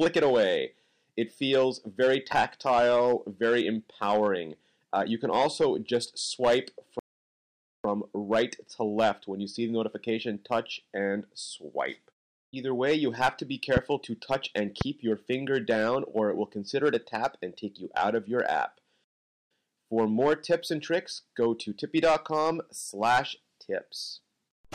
flick it away. It feels very tactile, very empowering. Uh, you can also just swipe from right to left. When you see the notification, touch and swipe. Either way, you have to be careful to touch and keep your finger down or it will consider it a tap and take you out of your app. For more tips and tricks, go to tipb.com slash tips.